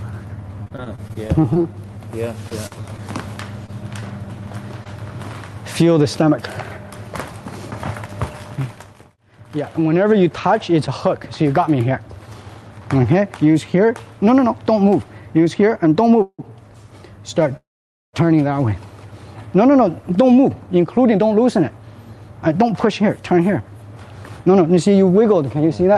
Uh, yeah. Mm -hmm. Yeah, yeah. Feel the stomach. Yeah, whenever you touch, it's a hook. So you got me here. Okay, use here. No, no, no, don't move. Use here and don't move. Start turning that way. No, no, no, don't move, including don't loosen it. And uh, don't push here, turn here. No, no, you see you wiggled, can you see